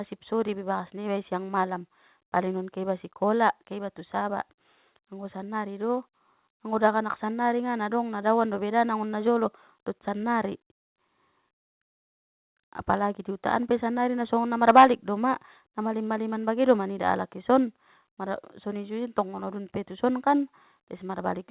sipso de iba ibagas nibai siang malam palingnon ke iba sikola ke iba tu saba anggo sannari do anggo daganak sannari ngana dong na daoan do beda na ngon na jolo dot sannari, apalagi di utaan pe sannari na songon namarbalik doma na malim-maliman bage doma nida alak ison mar-sonijuo ngon adun pe tuson kan les marbalik